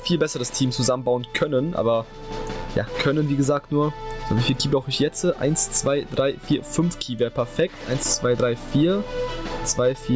viel besseres Team zusammenbauen können, aber ja, können wie gesagt nur. So, wie viel Key brauche ich jetzt? 1, 2, 3, 4, 5 Key wäre perfekt. 1, 2, 3, 4, 2, 4,